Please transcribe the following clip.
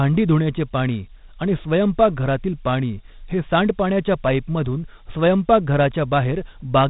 भांडी धुण्याचे पाणी आणि स्वयंपाकघरातील पाणी हे सांडपाण्याच्या पाईपमधून स्वयंपाकघराच्या बाहेर